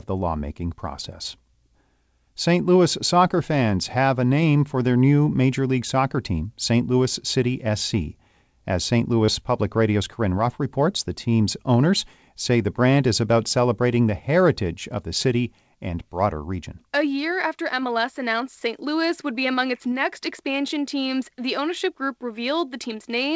the lawmaking process. St. Louis soccer fans have a name for their new Major League Soccer team, St. Louis City SC. As St. Louis Public Radio's Corinne Ruff reports, the team's owners say the brand is about celebrating the heritage of the city and broader region. A year after MLS announced St. Louis would be among its next expansion teams, the ownership group revealed the team's name